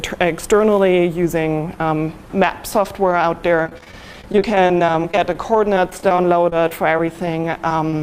externally using um, map software out there, you can um, get the coordinates downloaded for everything. Um,